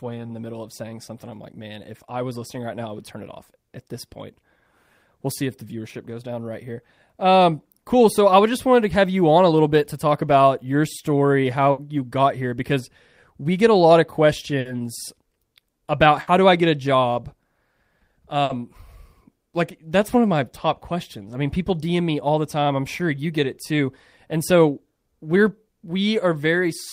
in the middle of saying something. I'm like, man, if I was listening right now, I would turn it off at this point. We'll see if the viewership goes down right here. Um, cool. So I would just wanted to have you on a little bit to talk about your story, how you got here, because we get a lot of questions about how do I get a job. Um, like that's one of my top questions. I mean, people DM me all the time. I'm sure you get it too. And so we're we are very